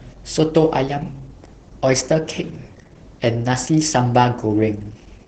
Soto Ayam Oyster Cake and Nasi Sambal Goreng